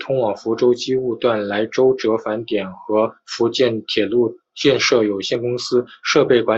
通往福州机务段来舟折返点和福建铁路建设有限公司设备管